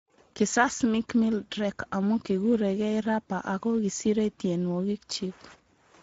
Kii sas Mikmill Drek amu kiguregei rapa ago kisire tyenwogik chiik